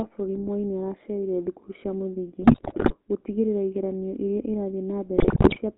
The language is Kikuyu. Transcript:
bũrũri Mwai nĩaracerire thukuru cia mũthingi gũtigĩrĩra igeranio iria irathiĩ nambere